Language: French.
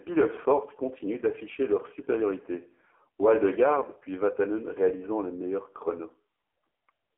pilotes Ford continuent d'afficher leur supériorité, Waldegård puis Vatanen réalisant les meilleurs chronos.